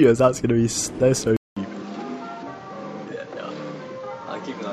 us, that's gonna be. They're so stupid. Yeah, yeah. I keep them